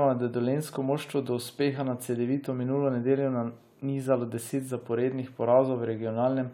da je dolenjsko moštvo do uspeha nad Cedevito minulo nedeljo nanizalo deset zaporednih porazov v regionalnem